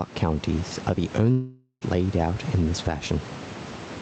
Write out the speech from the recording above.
counties are the only laid out in this fashion.